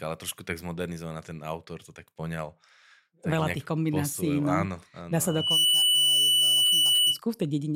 ale trošku tak zmodernizovaná ten autor to tak poňal Veľa tých kombinácií. Posúl, no. áno, áno, Dá sa dokonca aj v vlastne Baskicku, v tej dedine